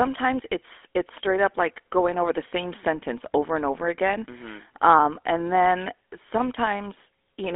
sometimes it's it's straight up like going over the same sentence over and over again. Mm-hmm. Um, and then sometimes you know